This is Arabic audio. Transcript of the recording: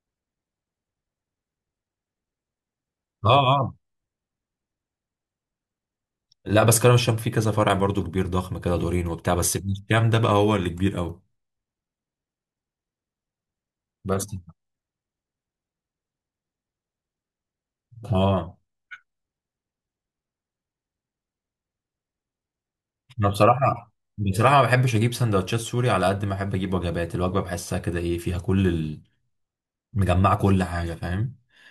اه لا بس كرم الشام فيه كذا فرع برضو كبير ضخم كده دورين وبتاع بس ابن الشام ده بقى هو اللي كبير قوي بس اه انا بصراحة بصراحة ما بحبش اجيب سندوتشات سوري على قد ما احب اجيب وجبات الوجبة بحسها كده ايه فيها كل ال... مجمعة كل حاجة فاهم